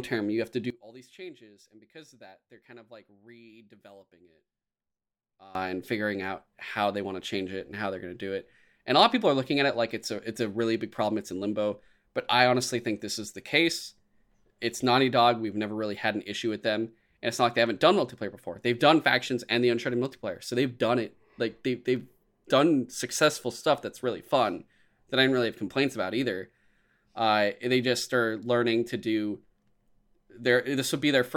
term, you have to do all these changes, and because of that, they're kind of like redeveloping it uh, and figuring out how they want to change it and how they're going to do it. And a lot of people are looking at it like it's a it's a really big problem. It's in limbo, but I honestly think this is the case. It's Naughty Dog. We've never really had an issue with them, and it's not like they haven't done multiplayer before. They've done factions and the Uncharted multiplayer, so they've done it. Like they they've done successful stuff that's really fun that I didn't really have complaints about either. Uh, they just are learning to do their. This will be their